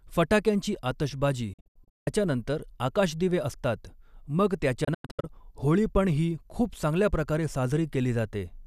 फटाक्यांची आतषबाजी त्याच्यानंतर आकाशदिवे असतात मग त्याच्यानंतर होळी पण ही खूप चांगल्या प्रकारे साजरी केली जाते